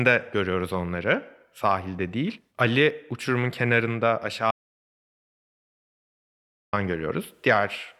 görüyoruz onları. Sahilde değil. Ali uçurumun kenarında aşağı falan görüyoruz. Diğer